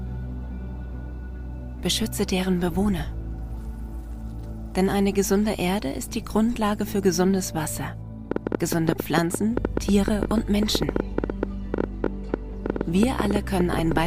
Beschütze deren Bewohner. Denn eine gesunde Erde ist die Grundlage für gesundes Wasser, gesunde Pflanzen, Tiere und Menschen. Wir alle können einen